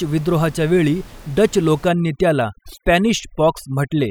विद्रोहाच्या वेळी डच लोकांनी त्याला 'स्पॅनिश पॉक्स' म्हटले.